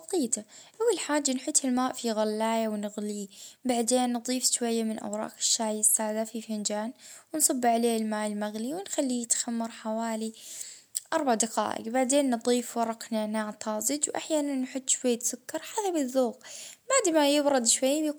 في بكرج مع شوية سكر اه نزيد عليهم المية ونخليها تطبخ على نار هادية حتى تتكون الرغوة.